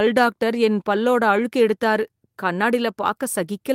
பல் டாக்டர் என் பல்லோட அழுக்கு எடுத்தாரு. கண்ணாடி ல பார்க்க சகிக்கல‌